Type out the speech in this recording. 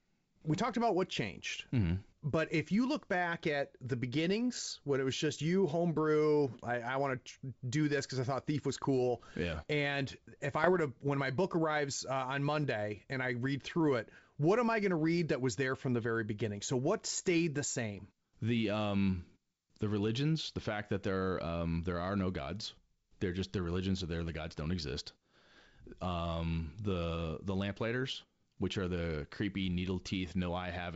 we talked about what changed. Mm-hmm but if you look back at the beginnings when it was just you homebrew i, I want to tr- do this because i thought thief was cool yeah and if i were to when my book arrives uh, on monday and i read through it what am i going to read that was there from the very beginning so what stayed the same the um the religions the fact that there um there are no gods they're just the religions are there the gods don't exist um the the lamplighters which are the creepy needle teeth, no eye having